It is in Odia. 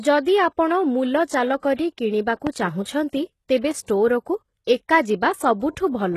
ଯଦି ଆପଣ ମୂଲଚାଲ କରି କିଣିବାକୁ ଚାହୁଁଛନ୍ତି, ତେବେ ଷ୍ଟୋରକୁ ଏକା ଯିବା ସବୁଠୁ ଭଲ